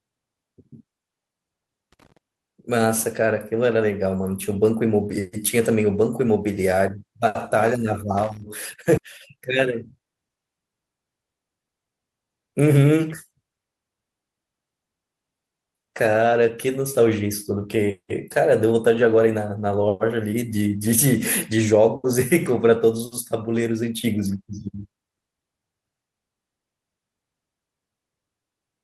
massa, cara, aquilo era legal, mano. Tinha o banco imobili tinha também o banco imobiliário, batalha naval. Cara, uhum, cara, que nostalgia isso tudo, porque, cara, deu vontade de agora ir na, na loja ali de, de, de, de jogos e comprar todos os tabuleiros antigos.